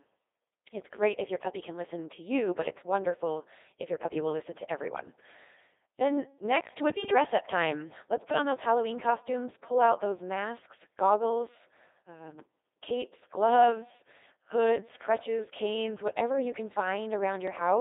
It's great if your puppy can listen to you, but it's wonderful if your puppy will listen to everyone. Then next would be dress up time. Let's put on those Halloween costumes, pull out those masks, goggles, um, capes, gloves, hoods, crutches, canes, whatever you can find around your house